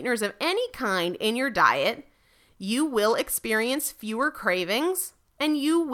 of any kind in your diet, you will experience fewer cravings and you